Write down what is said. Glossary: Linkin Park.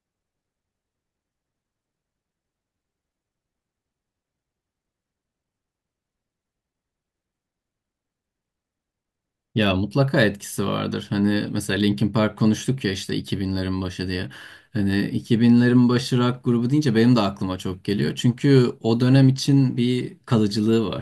Ya mutlaka etkisi vardır. Hani mesela Linkin Park konuştuk ya işte 2000'lerin başı diye. Hani 2000'lerin başı rock grubu deyince benim de aklıma çok geliyor. Çünkü o dönem için bir kalıcılığı